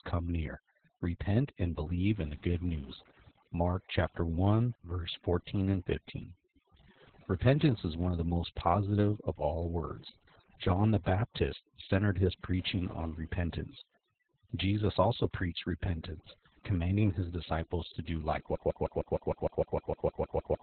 come near. Repent and believe in the good news. Mark chapter 1 verse 14 and 15. Repentance is one of the most positive of all words. John the Baptist centered his preaching on repentance. Jesus also preached repentance, commanding his disciples to do likewise.